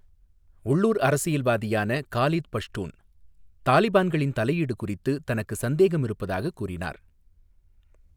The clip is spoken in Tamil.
உள்ளூர் அரசியல்வாதியான காலித் பஷ்டூன் தாலிபான்களின் தலையீடு குறித்து தனக்கு சந்தேகம் இருப்பதாகக் கூறினார்.